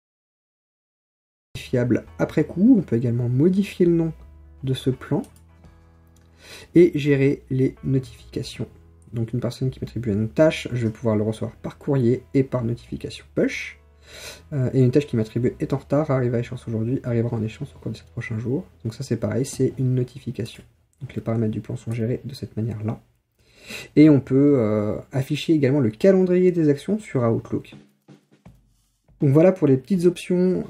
modifiable après coup. On peut également modifier le nom de ce plan et gérer les notifications. Donc une personne qui m'attribue une tâche, je vais pouvoir le recevoir par courrier et par notification push. Euh, et une tâche qui m'attribue est en retard, arrive à échéance aujourd'hui, arrivera en échéance au cours des 7 prochains jours. Donc ça c'est pareil, c'est une notification. Donc les paramètres du plan sont gérés de cette manière-là. Et on peut euh, afficher également le calendrier des actions sur Outlook. Donc voilà pour les petites options